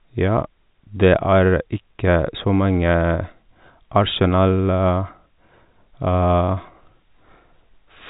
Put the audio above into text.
Ja, det er ikke så mange Arsenalfan